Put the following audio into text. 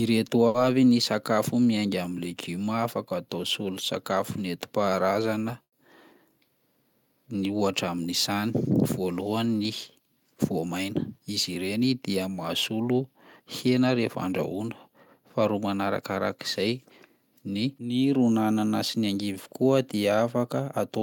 Ireto avy ny sakafo miainga amin'ny legioma afaka atao solo sakafo nentim-paharazana: ny ohatra amin'izany, voalohany ny voamaina, izy ireny dia mahasolo hena rehefa andrahoana; faharoa manarakarak'izay ny- ny ron'anana sy ny angivy koa dia afaka atao